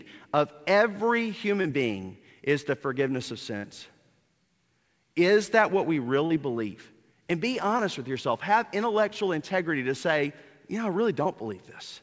of every human being is the forgiveness of sins. Is that what we really believe? And be honest with yourself. Have intellectual integrity to say, you know, I really don't believe this.